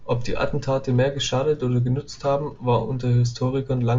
Ob die Attentate mehr geschadet oder genutzt haben, war unter Historikern lange